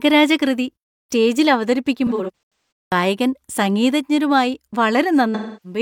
ത്യാഗരാജ കൃതി സ്റ്റേജിൽ അവതരിപ്പിക്കുമ്പോൾ ഗായകൻ സംഗീതജ്ഞരുമായി വളരെ നന്നായി കമ്പയിൻ